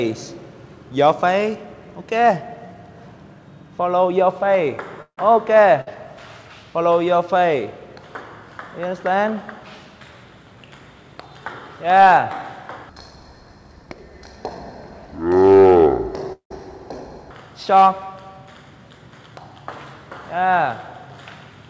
face your face okay follow your face okay follow your face you understand yeah Shock. yeah